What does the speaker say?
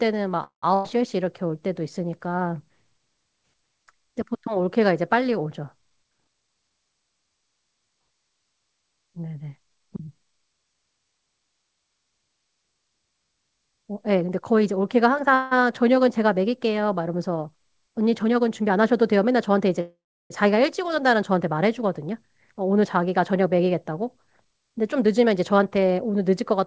때는 막 9시, 10시 이렇게 올 때도 있으니까 근데 보통 올케가 이제 빨리 오죠. 네네. 음. 어, 예, 근데 거의 이제 올케가 항상 저녁은 제가 먹일게요. 막 이러면서 언니 저녁은 준비 안 하셔도 돼요. 맨날 저한테 이제 자기가 일찍 오는다는 저한테 말해주거든요. 어, 오늘 자기가 저녁 먹이겠다고. 근데 좀 늦으면 이제 저한테 오늘 늦을 것